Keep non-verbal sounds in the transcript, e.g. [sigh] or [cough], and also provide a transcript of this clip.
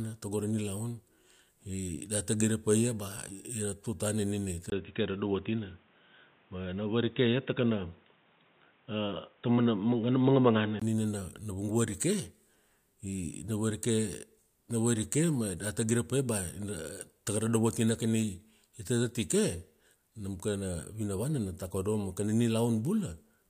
tago ra nilaun [hesitation] data gire paia ba ia tutana nina itatike ra dovotina mana varike iat takana [hesitation] tamana mangamangana nina na vung varike, [hesitation] na varike, na varike ma data gire paia ba [hesitation] taka ra dovotina ika nina itatike, nam kana vinavana na takodo ma kana nilaun bula